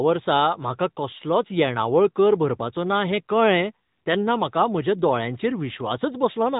वर्सा म्हाका कसलोच येणावळ कर भरपाचो ना हें कळ्ळें तेन्ना म्हाका म्हज्या दोळ्यांचेर विश्वासच बसलोना!